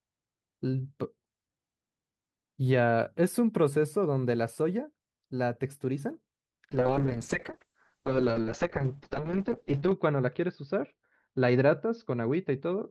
L- p- Ya, es un proceso donde la soya la texturizan, la vuelven seca, o la, la secan totalmente, y tú cuando la quieres usar, la hidratas con agüita y todo,